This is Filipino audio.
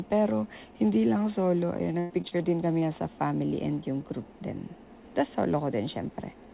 Pero hindi lang solo, ayun, nagpicture din kami sa family and yung group din. Tapos solo ko din syempre.